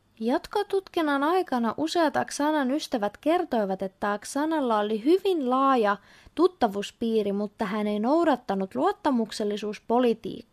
Jatkotutkinnan aikana useat Aksanan ystävät kertoivat, että Aksanalla oli hyvin laaja tuttavuuspiiri, mutta hän ei noudattanut luottamuksellisuuspolitiikkaa.